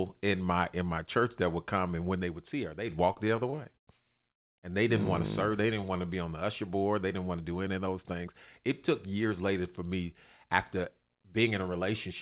in my in my church that would come, and when they would see her, they'd walk the other way and they didn't mm. want to serve. They didn't want to be on the usher board. They didn't want to do any of those things. It took years later for me, after being in a relationship